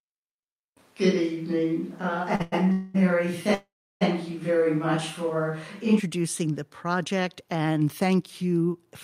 Good evening. Uh, and Mary, thank you very much for introducing the project, and thank you for